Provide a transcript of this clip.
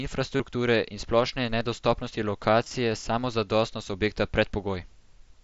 infrastrukture in splošne nedostopnosti lokacije samozadostnost objekta predpogoj.